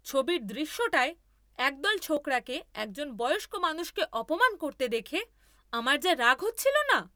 ছবির দৃশ্যটায় একদল ছোকরাকে একজন বয়স্ক মানুষকে অপমান করতে দেখে আমার যা রাগ হচ্ছিল না!